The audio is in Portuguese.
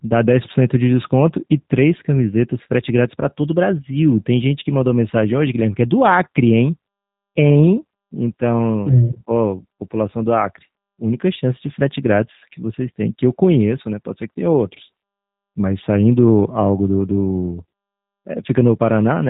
dá 10% de desconto e três camisetas frete grátis para todo o Brasil. Tem gente que mandou mensagem hoje, Guilherme, que é do Acre, hein? Hein? Então, é. ó, população do Acre, única chance de frete grátis que vocês têm, que eu conheço, né? Pode ser que tenha outros. Mas saindo algo do. do... É, fica no Paraná, né?